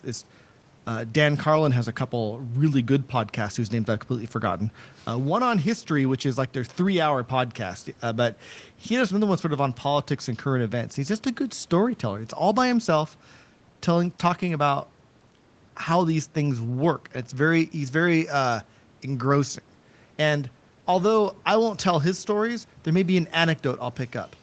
is uh, Dan Carlin has a couple really good podcasts whose names I've completely forgotten. Uh, one on history, which is like their three hour podcast, uh, but he does another one sort of on politics and current events. He's just a good storyteller. It's all by himself, telling talking about how these things work. It's very he's very uh, engrossing, and Although I won't tell his stories, there may be an anecdote I'll pick up.